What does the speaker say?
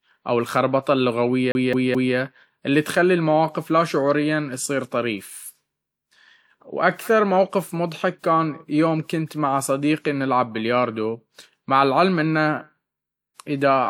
أوالخربطة اللغوية اللي تخلي الموقف لا شعوريا يصير طريف. أكثر موقف مضحك كان يوم كنت معى صديقي نلعب بلياردو مع العلم انه انا